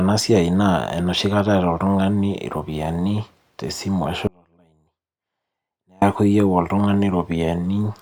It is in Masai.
enasiai naa enoshi kata eeta oltung'ani iropiyiani tesimu ashu Neeku iyieu oltung'ani iropiyiani